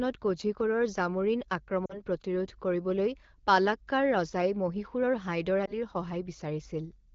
চনত কোঝিকোড়ৰ জামোৰিন আক্ৰমণ প্ৰতিৰোধ কৰিবলৈ পালাক্কাড় ৰাজাই মহীশূৰৰ হাইদৰ আলীৰ সহায় বিচাৰিছিল।